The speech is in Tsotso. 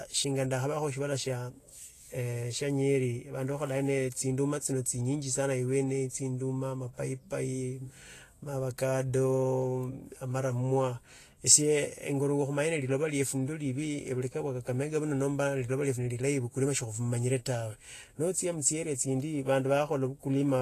shingana ndakhabaho mushibala ee shia nyeri chinduma tshiliho tsinyinyi omapaipai omabakado amaramwa. Esie engorwa khumanyi eliloba liefwe nilio libii elubeka lwa kakamega ino nomba litoba nelilahi bukulima sibubanyile tawe. Notsia mutsieria tsindi bandu bakhalo bukulima